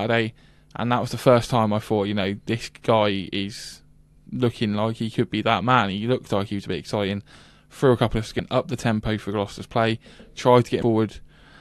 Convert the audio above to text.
Saturday, and that was the first time I thought, you know, this guy is looking like he could be that man. He looked like he was a bit exciting. Threw a couple of skills and up the tempo for Gloucester's play. Tried to get forward